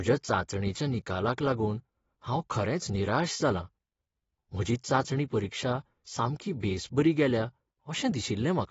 म्हज्या चांचणेच्या निकालाक लागून हांव खरेंच निराश जालां. म्हजी चांचणी परीक्षा सामकी बेसबरी गेल्या अशें दिशिल्लेंं म्हाका.